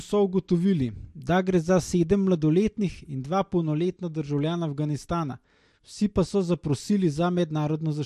so ugotovili, da gre za sedem mladoletnih in dva polnoletna državljana Afganistana, vsi pa so zaprosili za mednarodno